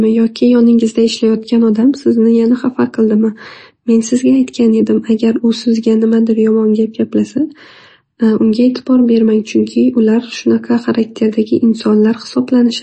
yoki yoningizda ishlayotgan odam hafa qildimi. Men sizga aytgan edim agar us sizga nimadir yomon gap gaplasa unga etibor bermang. Chunki ular shunaqa harakterdagi insonlar hisoblanishadi.